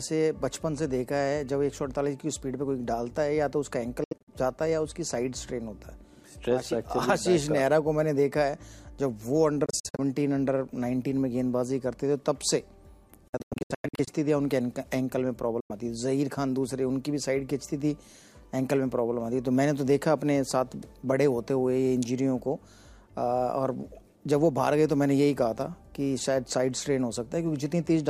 ऐसे बचपन से देखा है जब 148 की स्पीड पे कोई डालता है या तो उसका एंकल जाता है या उसकी साइड स्ट्रेन होता है आशीष नेहरा को मैंने देखा है जब वो अंडर 17 अंडर 19 में गेंदबाजी करते थे तब से या तो उनकी साइड खींचती थी या उनके एंकल में प्रॉब्लम आती थी जहीर खान दूसरे उनकी भी साइड खींचती थी एंकल में प्रॉब्लम आती तो मैंने तो देखा अपने साथ बड़े होते हुए ये इंजरियों को और जब वो बाहर गए तो मैंने यही कहा था कि शायद साइड स्ट्रेन हो सकता है क्योंकि जितनी तेज़